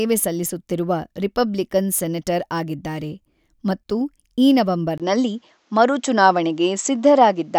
ಸೇವೆ ಸಲ್ಲಿಸುತ್ತಿರುವ Republican senator ಆಗಿದ್ದಾರೆ ಮತ್ತು ಈ ನವೆಂಬರ್‌ನಲ್ಲಿ ಮರುಚುನಾವಣೆಗೆ ಸಿದ್ಧರಾಗಿದ್ದಾರೆ.